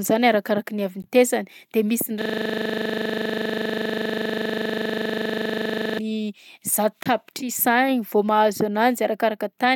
de arakaraky ny havintesany de misy amin'ny zato tapitrisa agny vao mahazo ananjy arakaraka tany,